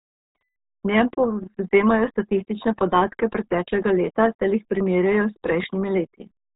V njem povzemajo statistične podatke preteklega leta ter jih primerjajo s prejšnjimi leti.